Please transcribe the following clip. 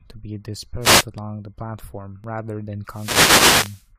to be dispersed along the platform rather than congregating.